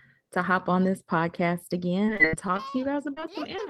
to hop on this podcast again and talk to you guys about some